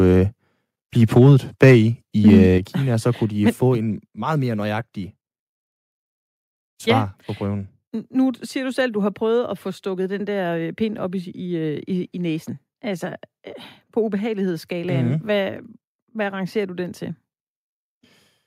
øh, blive podet bag i mm. øh, Kina, og så kunne de Men... få en meget mere nøjagtig svar ja. på prøven. Nu siger du selv, at du har prøvet at få stukket den der øh, pind op i, i, øh, i, i næsen. Altså, øh, på ubehagelighedsskalaen, mm-hmm. hvad, hvad rangerer du den til?